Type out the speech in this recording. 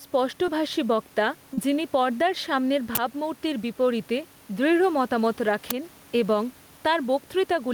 স্পষ্টভাষী বক্তা যিনি পর্দার সামনের ভাবমূর্তির বিপরীতে দৃঢ় মতামত রাখেন এবং তাঁর বক্তৃতাগুলি